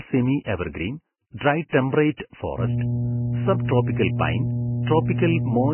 semi evergreen, dry temperate forest, sub tropical pine, tropical